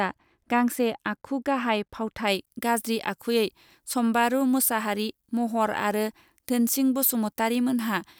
गांसे आखु गाहाइ फावथाय गाज्रि आखुयै सम्बारू मुसाहारि महर आरो धोनसिं बसुमतरिमोनहा